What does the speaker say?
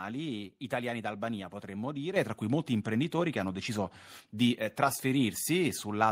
italiani d'Albania, potremmo dire, tra cui molti imprenditori che hanno deciso di eh, trasferirsi sull'altra